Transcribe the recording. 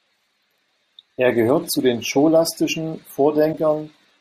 Er gehört zu den scholastischen Vordenkern